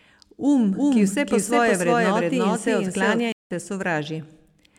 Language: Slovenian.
Um, ki vse po svoje vrednoti in vse odklanja vse sovraži.